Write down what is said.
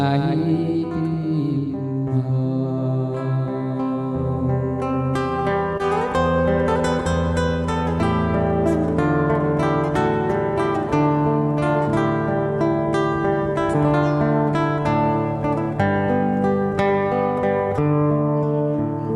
trái